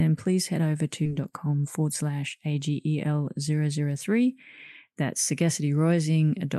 then please head over to sagacityrising.com forward slash AGEL003. That's sagacityrising.com